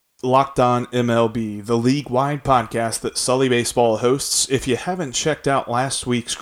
Locked On MLB, the league wide podcast that Sully Baseball hosts. If you haven't checked out last week's